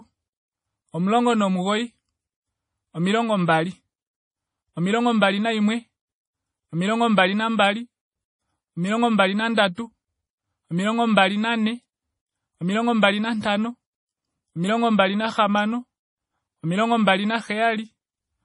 omulongo nomugoyi. omilongo mbali. omilongo mbali nayimwe. omilongo mbali na mbali. omilongo mbali nandatu. omilongo mbali na ne. omilongo mbali nantano. omilongo mbali nahamano. omilongo mbali na heyali.